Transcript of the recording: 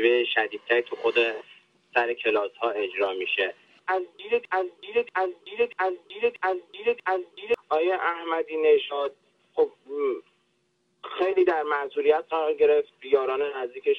شیوه شدیدتری تو خود سر کلاس ها اجرا میشه از دید آیه احمدی نژاد خب خیلی در معذوریت قرار گرفت یاران نزدیکش